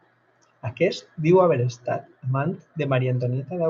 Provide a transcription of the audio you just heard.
Aquest diu haver estat amant de Maria Antonieta